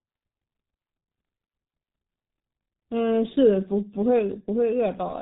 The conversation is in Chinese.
嗯，是的，不不会不会饿到